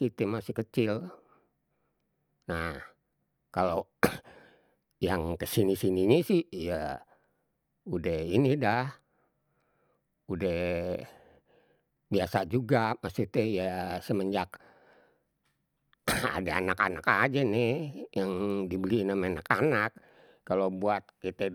kite masih kecil nah, kalau yang kesini sininye sih, ya udeh ini dah udeh biasa juga, maksudnye ya semenjak ade anak anak aje nih yang dibeliin ame anak anak, kalau buat kita